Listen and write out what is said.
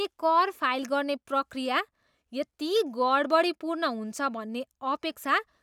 कर फाइल गर्ने प्रक्रिया यति गडबडीपूर्ण हुन्छ भन्ने अपेक्षा